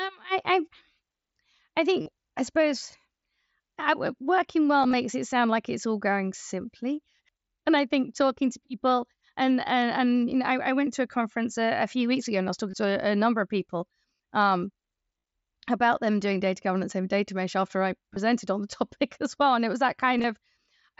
Um, I, I I think I suppose uh, working well makes it sound like it's all going simply. And I think talking to people, and and, and you know, I, I went to a conference a, a, few weeks ago, and I was talking to a, a number of people um, about them doing data governance over data mesh after I presented on the topic as well. And it was that kind of,